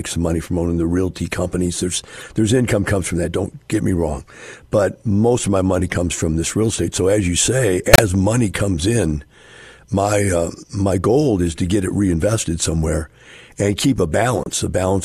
some money from owning the realty companies. There's, there's income comes from that. Don't get me wrong. But most of my money comes from this real estate. So as you say, as money comes in, my, uh, my goal is to get it reinvested somewhere and keep a balance, a balance